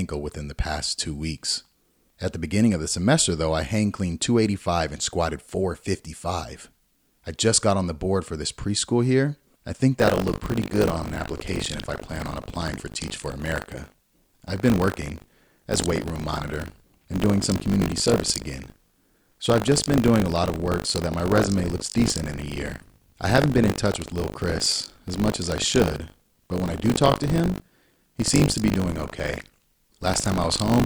ankle within the past two weeks. At the beginning of the semester, though, I hang cleaned 285 and squatted 455. I just got on the board for this preschool here. I think that'll look pretty good on an application if I plan on applying for Teach for America. I've been working as weight room monitor and doing some community service again. So I've just been doing a lot of work so that my resume looks decent in a year. I haven't been in touch with Lil Chris as much as I should, but when I do talk to him, he seems to be doing okay. Last time I was home,